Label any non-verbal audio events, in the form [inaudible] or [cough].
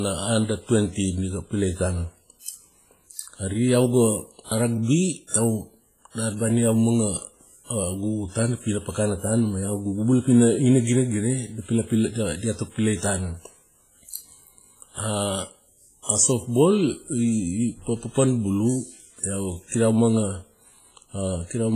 mana under twenty di ga pilai tana. Ari iau ga, a ragby, iau, dari ba ni iau ga manga gugu tana pi na pakana tana ma iau gugu pi na giregire, da pilapilai, diata pilapilai tana. [hesitation] A soft ball i papan bulu. Iau kir iau mainga, kir iau